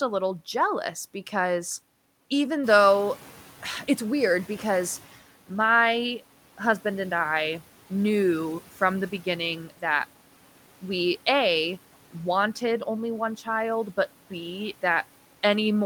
a little jealous because even though it's weird because my husband and I knew from the beginning that we a wanted only one child, but b that any